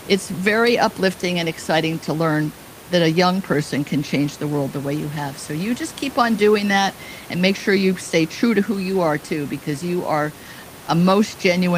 It's very uplifting and exciting to learn that a young person can change the world the way you have. So you just keep on doing that and make sure you stay true to who you are too, because you are a most genuine